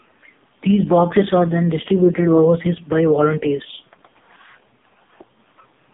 These boxes are then distributed overseas by volunteers.